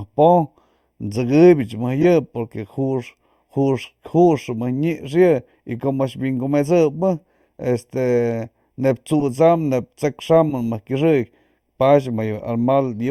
po'o t'sëbëj mëjk yë porque jux, jux jux mëjk nyëx yë y ko'o mëjk wynkumesëp yë, este neyp t'susambë, neyb t'sekxämbë mëjk kyëxëk padyë yë mëjk almal, yë